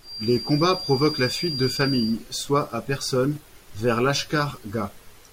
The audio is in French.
Les combats provoquent la fuite de familles, soit à personnes, vers Lashkar Gah.